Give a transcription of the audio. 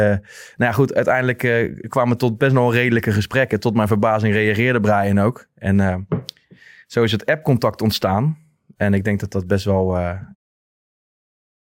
nou ja, goed, uiteindelijk kwamen tot best wel redelijke gesprekken. Tot mijn verbazing reageerde Brian ook. En zo is het appcontact ontstaan. En ik denk dat dat best wel eh, ja, leuk ging. En